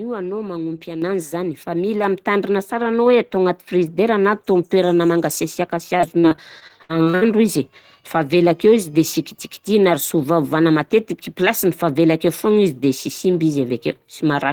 an no magnompy ananzy zany fa mila mitandrina sara anao hoe atao anaty frizidera na atao amin'ny toeragna mangasiasiaka sy azona hagnandro izy fa avela akeo izy de sy kitikitihana ary sy hovahovana matetiky plaseny favela akeo foana izy de sy simba izy avekeo, sy maratra